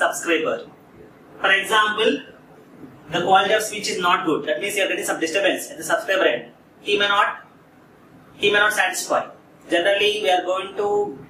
subscriber. For example, the quality of speech is not good. That means you are getting some disturbance at the subscriber end. He may not, he may not satisfy. Generally, we are going to